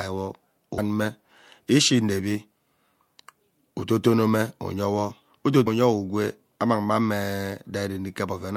udaiwo uwanme ishii inepvi udotono me uyewo udotonome nyewo ugwee ammengmeee rai renikep oven